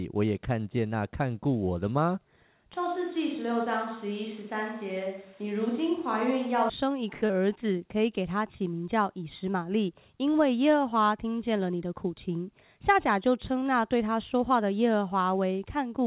我也看见那看顾我的吗？”创世纪十六章十一、十三节：“你如今怀孕要生一个儿子，可以给他起名叫以实玛利，因为耶和华听见了你的苦情。”夏甲就称那对他说话的耶和华为看顾